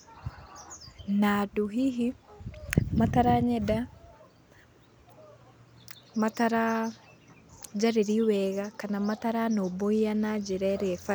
na ndũ hihi mataranyenda, mataranjarĩria wega, kana mataranũmbũiya na njĩra ĩrĩa